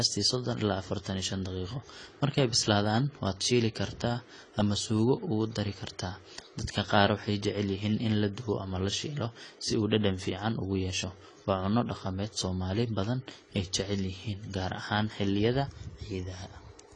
qiyaastii soddon ilaa affartan iyo shan daqiiqo. Markay bislaadaan, waad shiili kartaa ama suugo ugu dari kartaa. Dadka qaar waxay jeclaan karaan in la dubo ama la shiilo si uu dhadhan fiican ugu yeesho. Waa cunno dhaqameed Soomaali badan ay jecel yihiin, gaar ahaan xilliyada ciidaha.